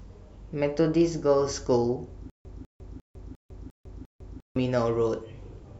Methodist Girls' School Terminal Road